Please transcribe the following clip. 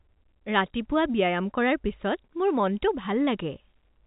ৰাতিপুৱা ব্যায়াম কৰাৰ পিছত মোৰ মনটো ভাল লাগে